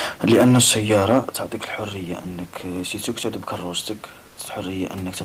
لأن السيارة تعطيك الحرية أنك سيرتو تعود بكروستك، ت-الحرية أنك